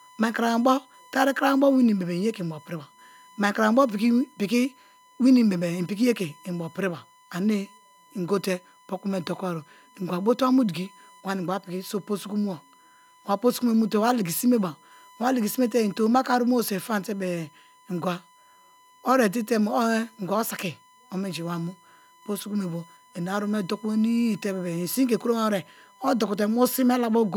mai krama bo, tari krama bo winim bebe-e i piki ye ke nbo piriba ane i gote wa mu digi, wanimgba wa piki so posuka muba wa posuku me mu tere intomi ma ke aru me bo sien famatere inga o ready te mo ohh, ingwa o saki omenji wa mu posuku me bo i ani me dokuwenii te bebe-e i sin ke kuromawere odokute mu sin me labo